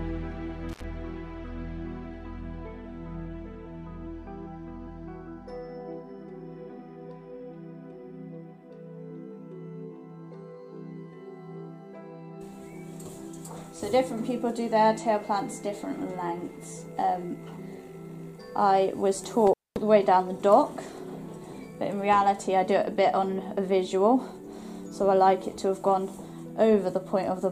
So different people do their tail plaits different lengths. Um, I was taught the way down the dock, but in reality I do it a bit on a visual. So I like it to have gone over the point of the